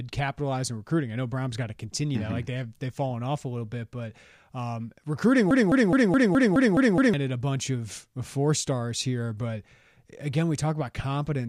capitalize on recruiting. I know Brohm's got to continue mm-hmm. that. Like they have they've fallen off a little bit, but um, recruiting landed a bunch of four stars here, but again, we talk about competence